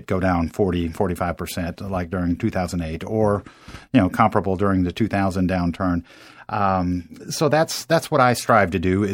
it go down 40, 45% uh, like during 2008 or, you know, comparable during the 2000 downturn. Um, so that's that's what I strive to do is